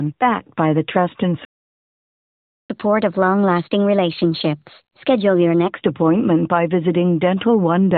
backed by the trust and support of long lasting relationships. Schedule your next appointment by visiting